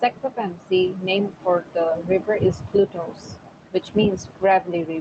Secwepemc name for the river is Kluhtows, which means "gravelly